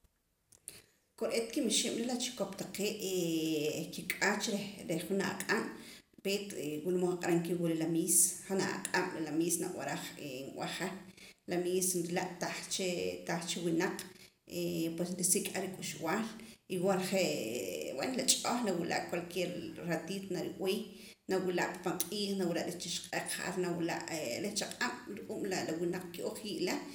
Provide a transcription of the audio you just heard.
Kore'eet kimixi'm reh la chikopa taqee' kik'aach reh junaj aq'ab' peet wula mood nqaq'aram ke wula la miis janaj aq'ab' la miis nab'araj nb'eja la miis nrila tah cha tah cha winaq pues nrisik' ar rik'uxb'aal igual je' bueno la ch'oh nawila' cualquier ratito narib'ee nawila' pa pan q'iij nawila' reh chixq'eq ja'ar nawila' re chaq'ab' ru'uum la winaq ki'oo jii'la